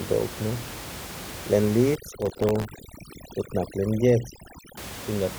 minndoꞌ knu lën lidz oto di't nak lën giez gaknan